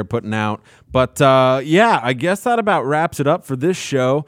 putting out. But uh, yeah, I guess that about wraps it up for this show.